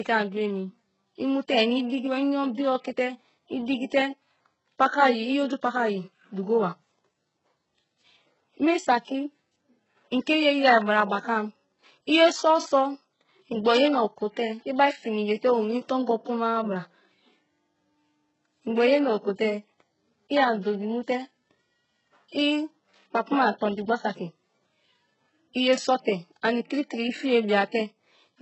piki an ' an ju emi. I mu te-e in' idigi ba i ombie oki te i digi te pakar'e i oju pakar' e ougo a puma a b'ra in gbori iye na okwo te i an dogi mute ' i kpapu ma an' tonji gbor saki i ye so te